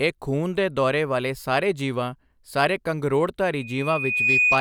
ਇਹ ਖ਼ੂਨ ਦੇ ਦੌਰੇ ਵਾਲੇ ਸਾਰੇ ਜੀਵਾਂ ਸਾਰੇ ਕੰਗਰੋੜਧਾਰੀ ਜੀਵਾਂ ਵਿੱਚ ਵੀ